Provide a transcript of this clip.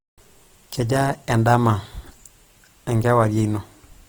Kejaa endama/enkewarie ino?